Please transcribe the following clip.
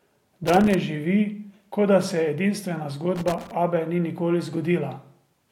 Danes živi, kot da se edinstvena zgodba Abbe ni nikoli zgodila.